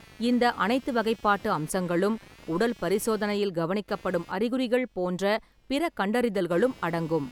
இந்த அனைத்து வகைப்பாட்டு அம்சங்களும், உடல் பரிசோதனையில் கவனிக்கப்படும் அறிகுறிகள் போன்ற பிற கண்டறிதல்களும் அடங்கும்.